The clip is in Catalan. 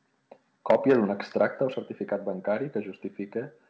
Còpia d'un extracte o certificat bancari que justifique